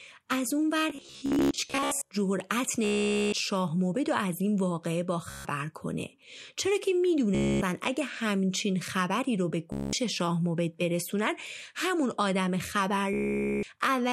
از اون ور هیچ کس نمی شاه موبد و از این واقعه با خبر کنه چرا که دونستن اگه همچین خبری رو به گوش شاه موبد برسونن همون آدم خبر اولین